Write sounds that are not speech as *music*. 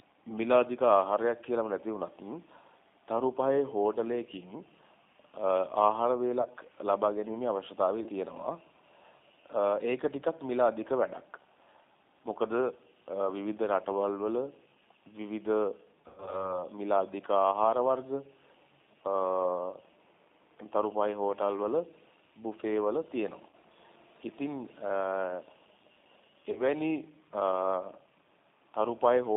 මිළ අධික ආහාරයක් කියලම නැති වුණත් *hesitation* තරුපහේ හෝටලයකින් *hesitation* ආහාර වේලක් *hesitation* ලබා ගැනීමේ අවශ්‍යතාවය තියෙනවා. ඒක ටිකක් මිල අධික වැඩක්. මොකද *hesitation* විවිධ රටවල්වල විවිධ *hesitation* මිළ අධික ආහාර වර්ග *hesitation* තරුපහේ හෝටල්වල බුෆේ වල තියෙනවා. *hesitation* ඉතින් *hesitation* එවැනි තරුපහේ